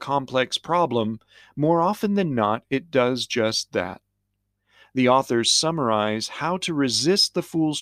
complex problem, more often than not, it does just that the authors summarize how to resist the fool's